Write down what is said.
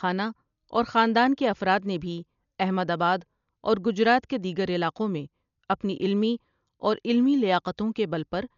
خانہ اور خاندان کے افراد نے بھی احمد آباد اور گجرات کے دیگر علاقوں میں اپنی علمی اور عملی لیاقتوں کے بل پر